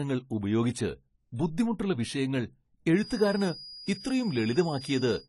ഉപയോഗിച്ച് ബുദ്ധിമുട്ടുള്ള വിഷയങ്ങൾ എഴുത്തുകാരന് ഇത്രയും ലളിതമാക്കിയത്